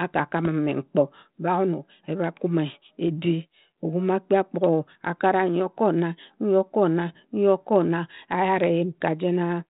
a ka kam m me nkpo, bhag wun o ebha kume edi. Ebhu mma akpi a kpu a kara, nyi oko na, nyi oko na nyi oko na ayara eyim ka jena